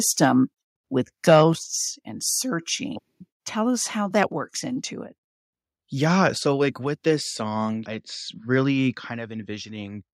system with ghosts and searching. Tell us how that works into it. Yeah. So, like with this song, it's really kind of envisioning